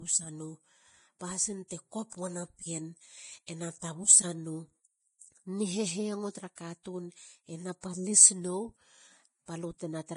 tabusa nou. pasin te kopwena pien ena tabusa nou. ni hehengo tara katun. ena palis nou. balutena tara